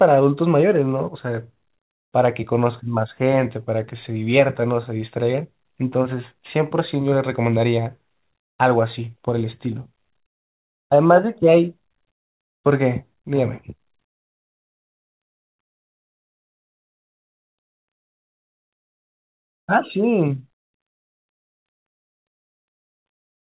para adultos mayores, ¿no? O sea, para que conozcan más gente, para que se diviertan, ¿no? Se distraigan. Entonces, 100% yo les recomendaría algo así, por el estilo. Además de que hay, ¿por qué? Dígame. Ah, sí.